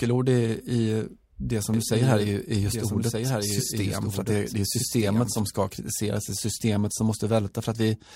nyckelord i, i det som du säger här är, är just ordet system, för att det, det är systemet som ska kritiseras, det är systemet som måste välta, för att vi,